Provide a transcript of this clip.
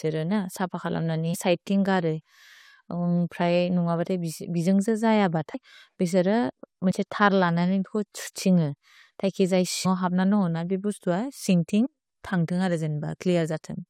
बेसेरे न सपखल नने सैतिन्गारे। प्रए नुन्गोब ते बिजुन्ग्जे जय बत् बेसेरे मुन्छे थर्लन नितु को त्सुत्सिन्गुए। तैके जै सिन्गो हब्न नो होन बिबुस्तुअ सिन्ग्तिन्ग् तन्ग्तुन्ग रेजेन्ब क्लिअ जत्सन्ग्।